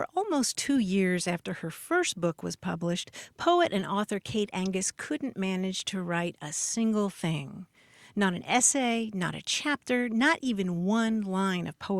almost two years after her first book was published, poet and author Kate Angus couldn't manage to write a single thing. Not an essay, not a chapter, not even one line of